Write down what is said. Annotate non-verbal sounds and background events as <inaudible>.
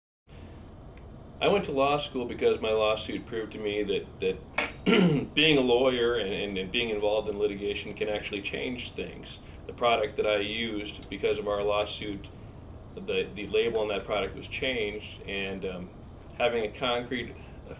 I went to law school because my lawsuit proved to me that that <clears throat> being a lawyer and, and, and, being involved in litigation can actually change things. The product that I used because of our lawsuit, the the label on that product was changed, and um, having a concrete